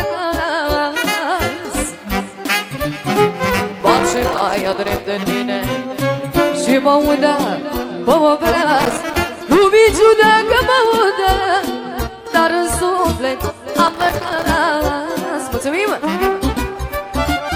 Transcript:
năcas Bat și baia drept în mine Și mă uită pe o Nu-mi ciuda că mă vădă Dar în suflet am năcas Mulțumim!